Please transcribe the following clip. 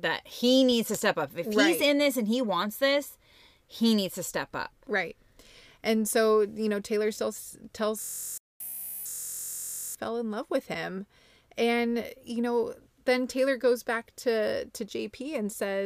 that he needs to step up. If right. he's in this and he wants this, he needs to step up. Right. And so, you know, Taylor still tells fell in love with him. And, you know, then Taylor goes back to to JP and says,